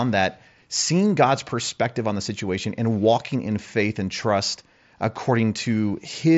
that, seeing God's perspective on the situation and walking in faith and trust according to his